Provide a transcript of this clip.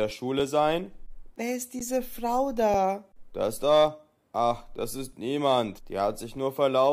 der Schule sein? Wer ist diese Frau da? Das da? Ach, das ist niemand. Die hat sich nur